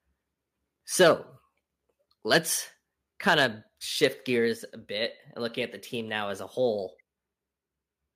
So let's kind of shift gears a bit and looking at the team now as a whole.